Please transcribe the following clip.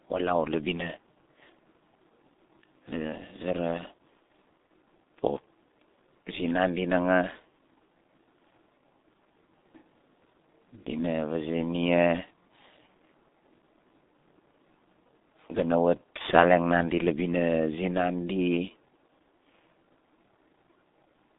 la bina la zara pop zinandi nanga dina vazei nia ga na wat seleng nandi la bina zinandi